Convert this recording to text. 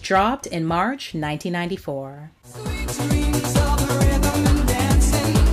dropped in March 1994.